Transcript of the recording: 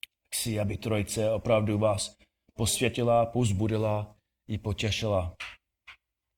Chci, aby Trojce opravdu vás posvětila, pozbudila i potěšila.